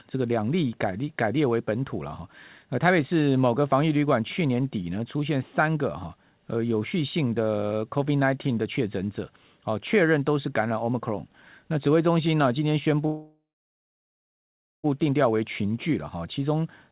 这个两例改列改列为本土了哈。呃，台北市某个防疫旅馆去年底呢，出现三个哈，呃，有序性的 COVID-19 的确诊者，哦，确认都是感染 Omicron。那指挥中心呢，今天宣布定调为群聚了哈，其中